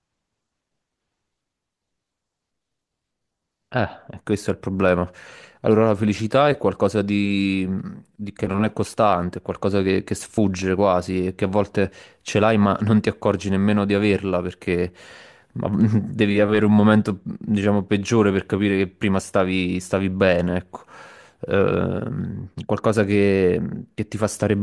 Eh, e questo è il problema. Allora, la felicità è qualcosa di, di- che non è costante, è qualcosa che, che sfugge quasi, e che a volte ce l'hai ma non ti accorgi nemmeno di averla perché ma, devi avere un momento, diciamo, peggiore per capire che prima stavi, stavi bene, ecco. Ehm, qualcosa che, che ti fa stare